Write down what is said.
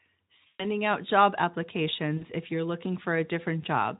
sending out job applications if you're looking for a different job,